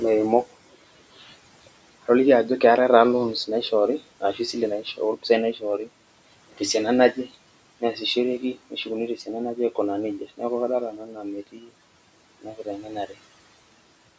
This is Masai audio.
lairemok ajoki keetae ta loan naishori ashi esiile esile ompisai naishori tesiana naje neshukuni tesiana najebaikunaa nejia neaku kadolta nanu anaa metii inakitengenare